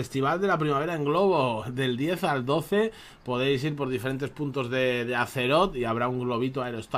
Festival de la Primavera en Globo, del 10 al 12. Podéis ir por diferentes puntos de, Acerot y habrá un globito aerostático